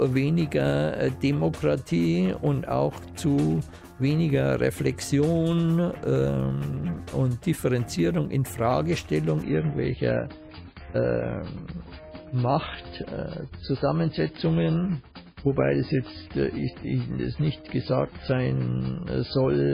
weniger äh, Demokratie und auch zu weniger Reflexion ähm, und Differenzierung, in Fragestellung irgendwelcher ähm, Machtzusammensetzungen äh, wobei es jetzt äh, ich, es nicht gesagt sein äh, soll,